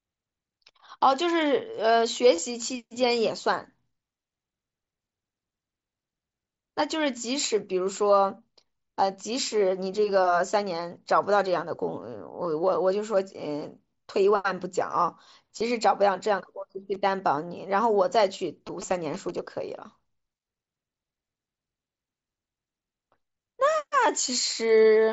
哦，就是呃，学习期间也算，那就是即使比如说，呃，即使你这个三年找不到这样的工，呃我我我就说，嗯、退一万步讲啊、即使找不到这样的公司去担保你，然后我再去读三年书就可以了。那其实。